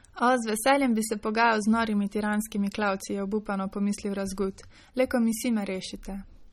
O, z veseljem bi se pogajal z norimi tiranskimi klavci, je obupano pomislil Razgut, le komisij me rešite!